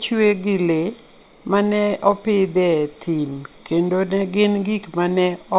ochwe gi le ma ne opidh e thim kendo ne gin gik ma ne